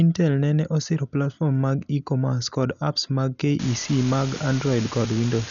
Intel neneosiro platforms mag e-commerse kod apps mag KEC mag android kod windows.